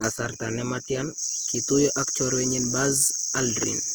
Kasarta nematyaan , kituyo ak chorwenyin Buzz Aldrin